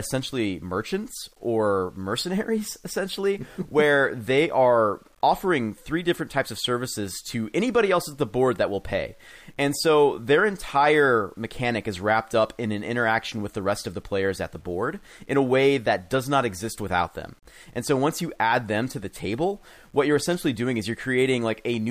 essentially merchants or mercenaries, essentially, where they are offering three different types of services to anybody else at the board that will pay. And so their entire mechanic is wrapped up in an interaction with the rest of the players at the board in a way that does not exist without them. And so once you add them to the table, what you're essentially doing is you're creating like a new